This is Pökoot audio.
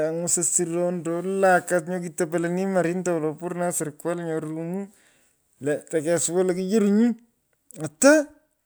ang’usan suro. ando alakam nyo kitopo lo ni marinta wolo poro na sirikwali nyo rumu. lo tokesowa lo kiyarinyi. ata.